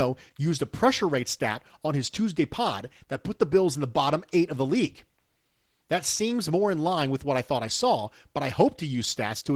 used a pressure rate stat on his Tuesday pod that put the Bills in the bottom eight of the league. That seems more in line with what I thought I saw, but I hope to use stats to